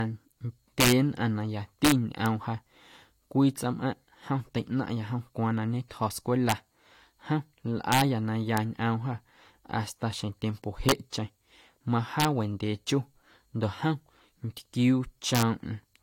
ndyee nnꞌaⁿ na yati ñꞌoom ja cwii tsꞌaⁿmꞌaⁿꞌ jom teiꞌnaⁿꞌya jom cwaaⁿ na ñetjo̱ scwela jom lꞌaayâ na ya ñꞌoom jâ hasta xjeⁿ tiempo jeꞌcheⁿ majaawendyee chu jom ntquiuu choomꞌm,